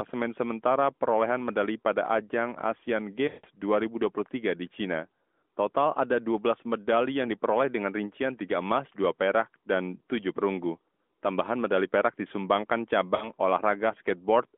klasemen sementara perolehan medali pada ajang Asian Games 2023 di Cina. Total ada 12 medali yang diperoleh dengan rincian 3 emas, 2 perak, dan 7 perunggu. Tambahan medali perak disumbangkan cabang olahraga skateboard